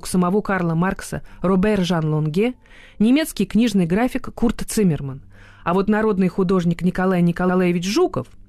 самого Карла Маркса Робер Жан Лонге, немецкий книжный график Курт Циммерман. А вот народный художник Николай Николаевич Жуков,